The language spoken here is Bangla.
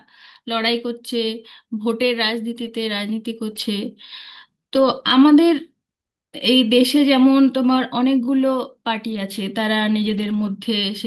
লড়াই করছে ভোটের রাজনীতিতে রাজনীতি করছে তো আমাদের এই দেশে যেমন তোমার অনেকগুলো পার্টি আছে তারা নিজেদের মধ্যে